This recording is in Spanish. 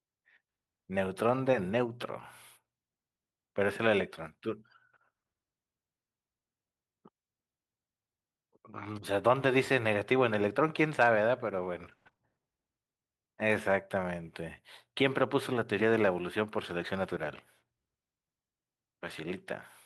Neutrón de neutro. Pero es el electrón. Tú- o sea, ¿dónde dice negativo en electrón? ¿Quién sabe, verdad? Pero bueno. Exactamente. ¿Quién propuso la teoría de la evolución por selección natural? Facilita.